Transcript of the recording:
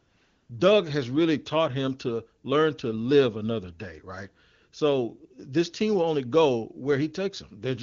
Doug has really taught him to learn to live another day, right? So this team will only go where he takes them. They're